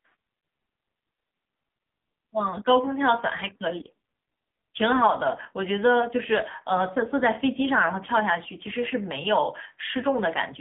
嗯，高空跳伞还可以。挺好的，我觉得就是呃，在坐在飞机上，然后跳下去，其实是没有失重的感